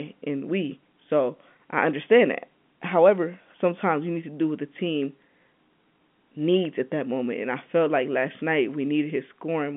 in we. So I understand that. However, sometimes you need to do what the team needs at that moment. And I felt like last night we needed his scoring